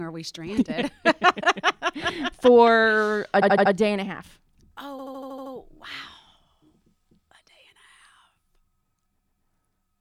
are we stranded? For a day and a half. Oh, wow.